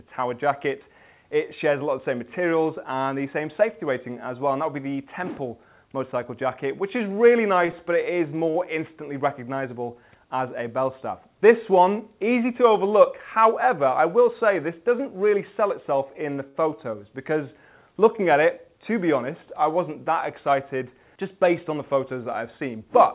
tower jacket. It shares a lot of the same materials and the same safety rating as well, and that would be the Temple motorcycle jacket, which is really nice, but it is more instantly recognizable as a Belstaff. This one, easy to overlook. However, I will say this doesn't really sell itself in the photos because looking at it, to be honest, I wasn't that excited just based on the photos that I've seen. But